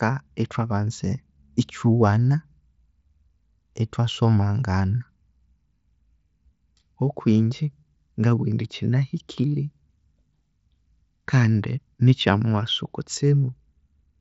ithwabanza ekiwana ithwasomangana okwingye ngabugha indi kinahikilhe kandi nikyomughasu kutsibu